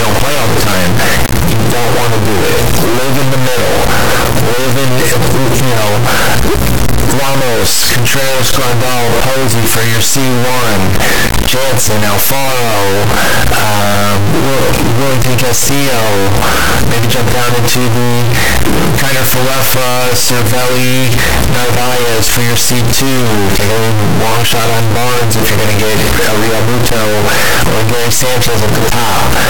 don't play all the time you don't want to do it. Live in the middle. Live in, you know, Ramos, Contreras, Grandal, Posey for your C1, Jansen, Alfaro, um, Welington Castillo. Maybe jump down into the Kiner Falefa, Cervelli, Narvaez for your C2. Take a long shot on Barnes if you're going to get a Realmuto or Gary Sanchez at the top.